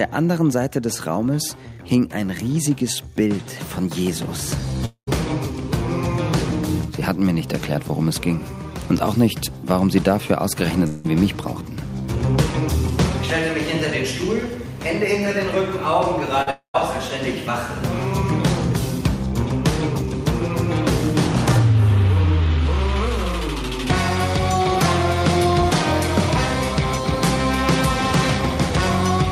der anderen Seite des Raumes hing ein riesiges Bild von Jesus. Sie hatten mir nicht erklärt, worum es ging und auch nicht, warum sie dafür ausgerechnet wie mich brauchten. Ich stellte mich hinter den Stuhl, Hände hinter den Rücken, Augen gerade heraus, als ständig ich